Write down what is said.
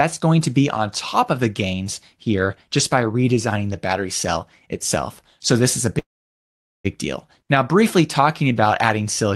that's going to be on top of the gains here just by redesigning the battery cell itself. So, this is a big deal. Now, briefly talking about adding silicon